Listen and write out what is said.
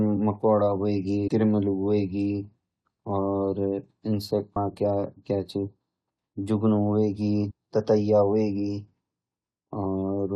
मक्वाडा होएगी किरमिलु होएगी और इनसेक्ट म क्या छ जुगनू होएगी ततैया होएगी और